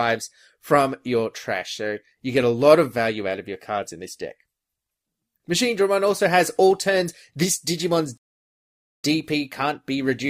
fives from your trash. So you get a lot of value out of your cards in this deck. Machine Dramon also has all turns. This Digimon's DP can't be reduced.